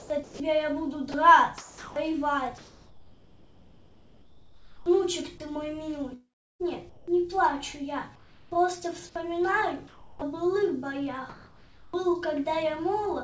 За тебя я буду драться, воевать. Внучек ты мой милый. Нет, плачу я, просто вспоминаю о былых боях. Был, когда я молод,